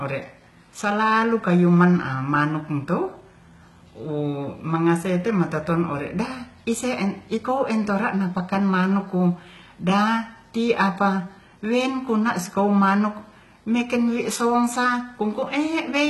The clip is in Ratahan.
ore salalu kayuman amanuk ntou o mangasete mataten ore'da ise'en iko'en tora'na pakan manu'ku da'ti apa wenkunauk sekow manuk mekenwi sowangsa kungko'e